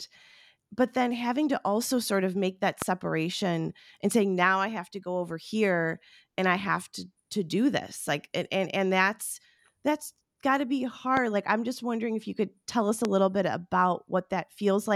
but then having to also sort of make that separation and saying now i have to go over here and i have to to do this like and and, and that's that's got to be hard like i'm just wondering if you could tell us a little bit about what that feels like